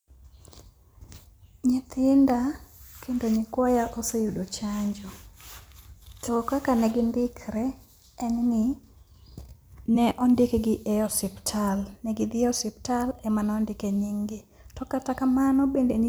Nyithinda kendo nyikwaya oseyudo chanjo to kaka ne gindikre en ni ne ondikgi e osiptal, ne gidhi e osiptal ema nondike nyinggi. To kata kamano bende